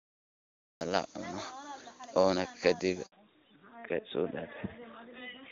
la cuunoh ona kadib markat so